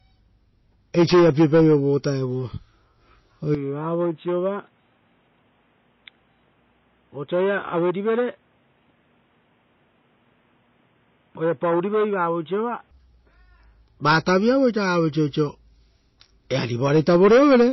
Eisi oira piepaivo vo vutaoia, vosia oira paurivoi vavoisiova vataiviavoita vavoisio osio eari voareita vorevere,